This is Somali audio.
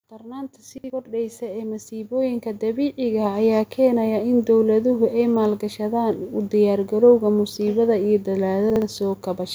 Darnaanta sii kordheysa ee masiibooyinka dabiiciga ah ayaa keenaya in dowladuhu ay maalgashadaan u diyaargarowga musiibada iyo dadaallada soo kabashada.